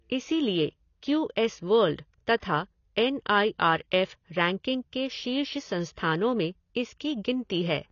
इसीलिए Q S World तथा N I R F ranking के शीर्ष संस्थानों में इसकी गिनती है।